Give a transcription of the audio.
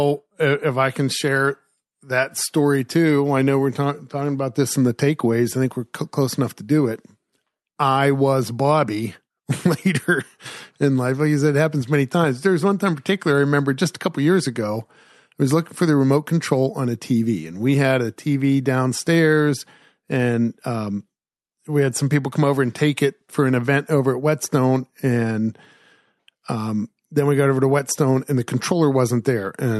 uh, if I can share that story too. I know we're ta- talking about this in the takeaways. I think we're close enough to do it. I was Bobby later in life. Like you said, it happens many times. There was one time in particular I remember just a couple years ago. I was looking for the remote control on a TV, and we had a TV downstairs, and um, we had some people come over and take it for an event over at Whetstone, and um, then we got over to Whetstone, and the controller wasn't there. And